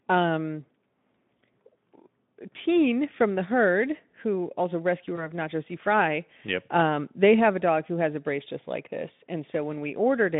um, Teen from the herd, who also rescuer of Nacho C. Fry, yep. um, they have a dog who has a brace just like this. And so when we ordered